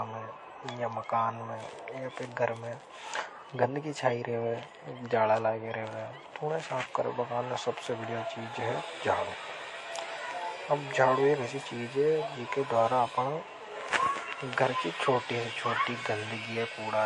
में या मकान में या पे घर में। गंद की चाही रहे है जाला लागे रवे। तुने साफ करवा में सबसे बढ़िया चीज है जाड़ू। अब जाडु एक ऐसी चीजे जी के दौरा अपना गर की छोटी है छोटी गंदगी है कूड़ा